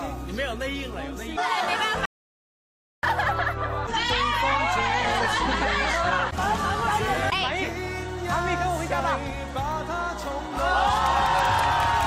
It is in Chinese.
你们有内应了，有内应。没办哎，阿咪跟我回家了。